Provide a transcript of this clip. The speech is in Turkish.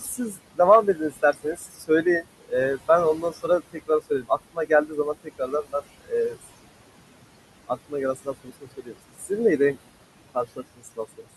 siz devam edin isterseniz siz söyleyin. Eee, ben ondan sonra tekrar söyleyeyim. Aklıma geldiği zaman tekrardan ben eee, s- aklıma gelen sınav sorusunu söyleyeyim size. Sizin neyden en karşılaştığınız sınav sorusu?